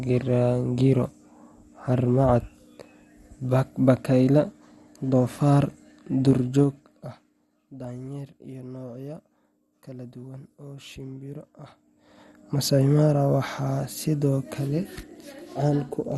giraangiro, haramcad, bakayle, doofaar duurjoog ah, daanyeero iyo noocyo kala duwan oo shimbiro ah. Maasai Mara waxaa sidoo kale caan ku